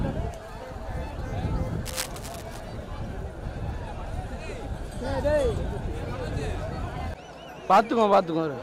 volar பார்த்துக்கோ பார்த்துக்கோ